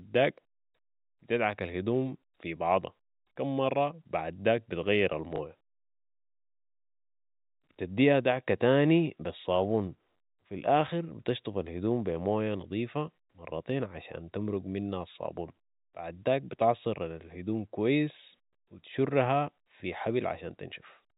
داك بتدعك الهدوم في بعضا كم مره بعداك بتغير المويه و بتديها دعكه تانى بالصابون وفي الاخر بتشطف الهدوم بي مويه نضيفه مرتين عشان تمرق منها الصابون بعداك بتعصر الهدوم كويس و تشرها في حبل عشان تنشف